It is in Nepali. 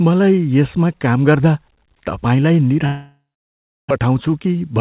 मलाई यसमा काम गर्दा तपाईँलाई निराश बनाइपठाउँछु कि